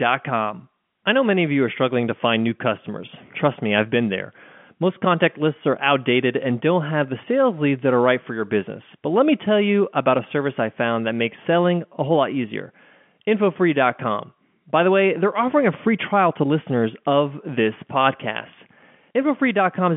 I know many of you are struggling to find new customers. Trust me, I've been there. Most contact lists are outdated and don't have the sales leads that are right for your business. But let me tell you about a service I found that makes selling a whole lot easier Infofree.com. By the way, they're offering a free trial to listeners of this podcast. Infofree.com's